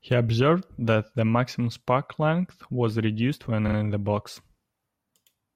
He observed that the maximum spark length was reduced when in the box.